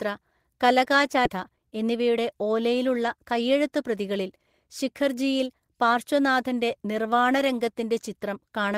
കലകാചാര്യകഥ എന്നിവയുടെ ഓലയിലുള്ള കയ്യെഴുത്തുപ്രതികളിൽ ശിഖർജിയിൽ പാർശ്വനാഥന്‍റെ നിർവാണരംഗത്തിന്‍റെ ചിത്രം